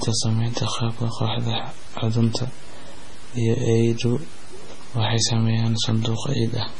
saamaynta qaabkan, kooxaha xuddunta iyo EIDU waxay sameeyeen sanduuq ciid ah